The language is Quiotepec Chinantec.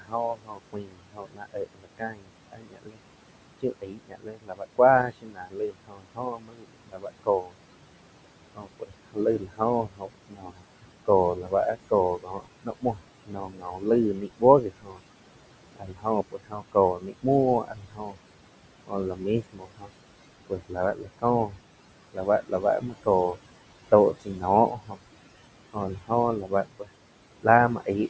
áh jó jo cuian na éhh la cain áh ñá lí chiu aig la bá cuaa shiu náh lai jó óh lá bá kóh, jo pues lai la jóh oh kóh la bá a kóh kóh noh muoh njo laig ní buo ji on na la jo pues kó ni muoh a la jó jo lo mismo jóh pues va la kóh la ba muo kóh tóh chaig noh jó jo la jo va la muoh aig